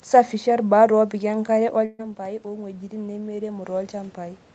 Safishaa irbaat opik enkare ilchambai ong'wejitin nemeiremo tolchambai.